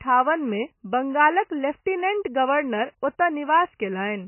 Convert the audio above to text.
अंठावन मे बंगालक लेफ्टिनेंट गवर्नर ओतय निवास कयलनि।